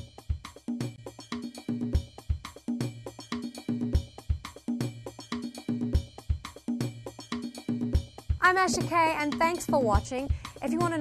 I'm Asha Kay and thanks for watching. If you want to